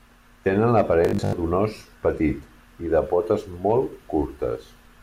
Tenen l'aparença d'un ós petit i de potes molt curtes.